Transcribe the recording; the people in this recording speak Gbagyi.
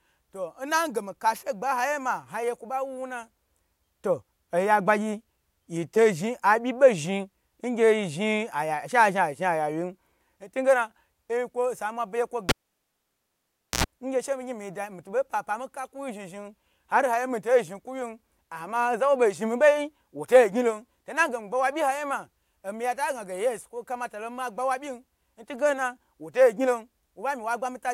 to nna ge mi kafe gba hayi ma agye kwo ba wu wa na to oya gbayy yito zhni abyi bo zhni ngye yi zhni ngye she azhni azhni aya win ntuge na migye kwo sa mwa begye kwo gna mi gyn mi dayi mi to bo papapa mi ka kuwyi zhni zhni ar nhayiye mito zhni kuwyin ama oza wo bo zhni mi boyi woto gyn lo nnage mi gba wa byi ha yi ma omiya ta ga ge yeg kwo kamatalo ma gba wa byin ntugena wotogyi lon wobo mi wa gba mi ta